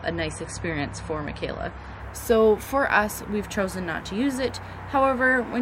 a nice experience for Makayla. So for us, we've chosen not to use it. However, when